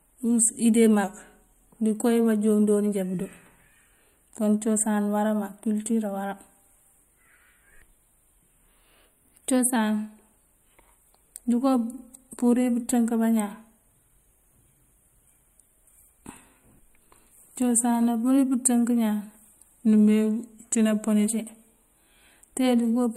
ide mak ţí kowí bajoon dooni já bëdo. Kon cosan awará mak kultur awará. Cosan dëko purir pëţënk bañaan. cosan apurir pëţënk ñaan númee ţí napëni ţí te dëko